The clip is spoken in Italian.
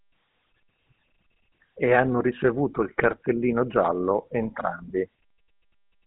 E hanno ricevuto il cartellino giallo entrambi.